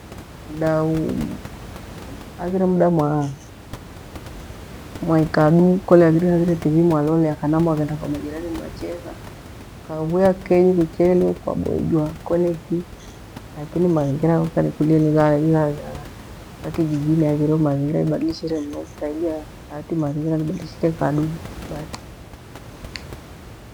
kana haghire mda mwa mwaikaa du kole haghire tivii kana mwaghenda kwa majirani mwachetha mwamia kenyi mucheleliwe mwaboijwa kole ki lakini mwathingira ghoka nikulie nigha kijijini haghire mathingira nibadilishe mnu gho thaidi ya thaati mathingira nibadilishe kadu bathi.